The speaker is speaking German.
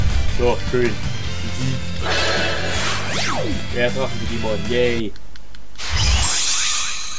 So, schön. Mehr die Digimon, yay.